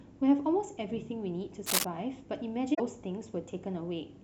we have almost everything we need to survive but imagine those things were taken away